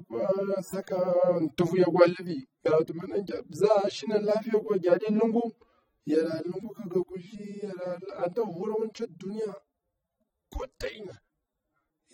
saka tufu yakwa lifi madan ker apila ashina gera din luggu, yara lugu ka kuthi ki si la lema an ta vura akwa tcha duniya ko ta ina